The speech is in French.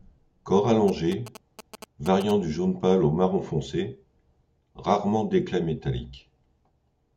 Corps allongé, variant du jaune pâle au marron foncé, rarement d'éclat métallique.